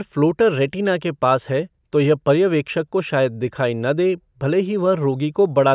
floater retina के पास है, तो यह पर्यवेक्षक को शायद दिखाई न दे, भले ही वह रोगी को बड़ा